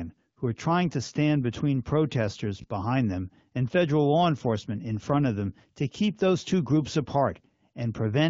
who are trying to stand between protesters behind them and federal law enforcement in front of them to keep those two groups apart and prevent